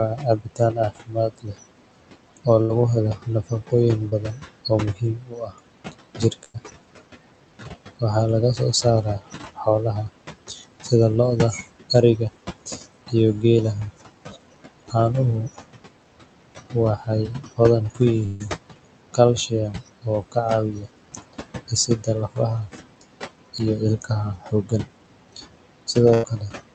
waa cabitaan caafimaad leh oo laga helo nafaqooyin badan oo muhiim u ah jidhka. Waxaa laga soo saaraa xoolaha sida lo’da, ariga, iyo geelaha. Caanuhu wuxuu hodan ku yahay calcium oo ka caawiya dhisidda lafaha iyo ilkaha xooggan, sidoo kale